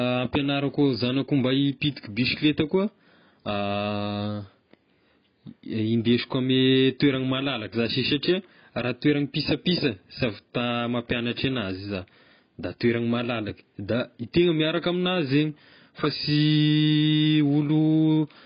ampianarako zanako mba hipitika bisikileta koa i- indesiko ame toeragny malalaky zashy izy satria raha toeragny pisapisa sy ahavita mampianatry anazy za, da toeragny malalaky, da e tegna miaraka aminazy egny fa sy olo-